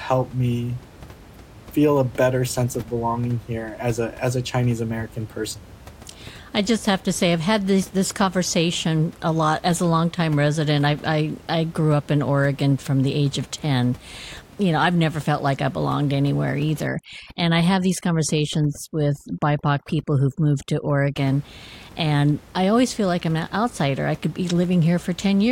helped me feel a better sense of belonging here as a as a Chinese American person. I just have to say, I've had this this conversation a lot as a longtime resident. I, I I grew up in Oregon from the age of ten. You know, I've never felt like I belonged anywhere either. And I have these conversations with BIPOC people who've moved to Oregon, and I always feel like I'm an outsider. I could be living here for 10